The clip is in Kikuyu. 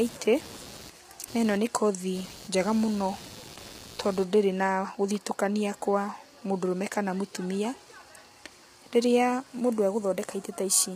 itĩ, na ĩno nĩ kothi njega mũno tondũ ndĩrĩ na gũthitũkania kwa mũndũrũme kana mũtumia. Rĩrĩa mũndũ egũthondeka itĩ ta ici,